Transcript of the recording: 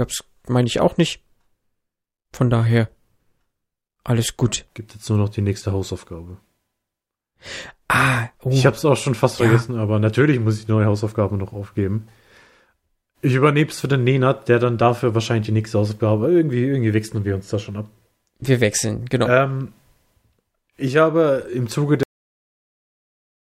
gab es, meine ich, auch nicht. Von daher, alles gut. Gibt jetzt nur noch die nächste Hausaufgabe. Ah, oh. Ich habe es auch schon fast ja. vergessen, aber natürlich muss ich neue Hausaufgaben noch aufgeben. Ich übernehme es für den Nenat, der dann dafür wahrscheinlich die nächste Hausaufgabe. Irgendwie, irgendwie wechseln wir uns da schon ab. Wir wechseln, genau. Ähm, ich habe im Zuge gedacht,